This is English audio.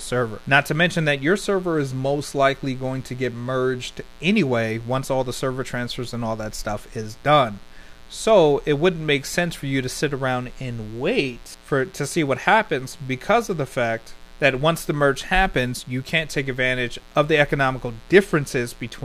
server. Not to mention that your server is most likely going to get merged anyway once all the server transfers and all that stuff is done. So it wouldn't make sense for you to sit around and wait for to see what happens because of the fact that once the merge happens, you can't take advantage of the economical differences between